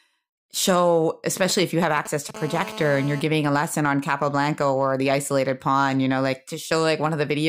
show, especially if you have access to projector and you're giving a lesson on Capablanca or the isolated pawn. You know, like to show like one of the videos.